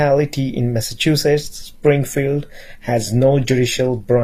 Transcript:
in Massachusetts, Springfield has no judicial branch